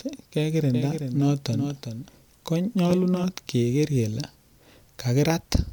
kekirinda noton konyolunot keker kele kakirat